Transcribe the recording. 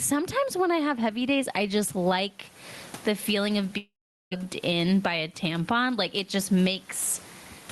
sometimes when I have heavy days, I just like the feeling of hugged in by a tampon. Like it just makes